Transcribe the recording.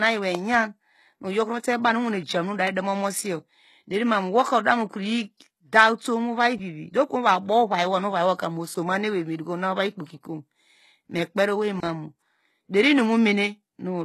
nu odamu yi domu omosiyor derimanu woka adamuyi dautum mu ovivivi, do okovonu mu va bowo uvini yor nu ovai woka musomu mi ewei me dokom mu ana ovai ikpoki kom, mikperi owei mamu deri inum nu mu mene ohovi